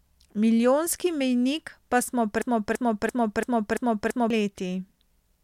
Milijonski mejnik pa smo leti.